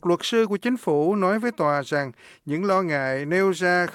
luật sư của chính phủ nói với tòa rằng những lo ngại nêu ra